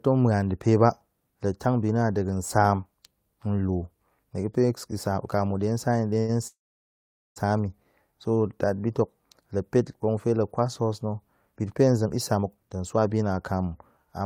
tong muan ɗe pe ba, la tang be na̱ a ɗe ga̱n sạa̱m nlu nie ga̱pe yi sa̱a̱m kamu de sa hen ɗe sa̱a̱m yi, so tat bit hok la pet kong ga̱fe la kwas hoos na̱ bit pe hen zem isa̱a̱m hok tong swa bi na̱ a kamu,